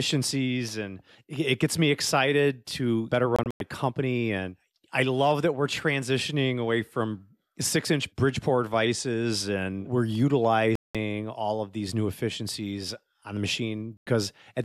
efficiencies and it gets me excited to better run my company and I love that we're transitioning away from six inch Bridgeport vices, and we're utilizing all of these new efficiencies on the machine because at